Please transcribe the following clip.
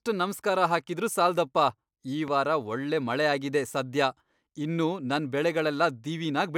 ನಮ್ಸ್ಕಾರ ಹಾಕಿದ್ರೂ ಸಾಲ್ದಪ್ಪ! ಈ ವಾರ ಒಳ್ಳೆ ಮಳೆ ಆಗಿದೆ ಸದ್ಯ. ಇನ್ನು ನನ್ ಬೆಳೆಗಳೆಲ್ಲ ದಿವಿನಾಗ್